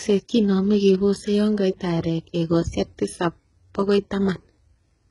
kinome kebose yon kait aarek ekosiek tisap bokoi taman.